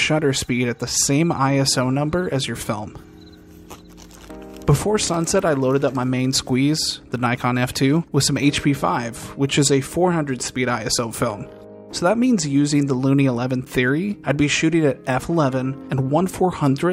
shutter speed at the same ISO number as your film. Before sunset, I loaded up my main squeeze, the Nikon F2, with some HP5, which is a 400 speed ISO film. So that means using the Looney 11 theory, I'd be shooting at f11 and 1 400ths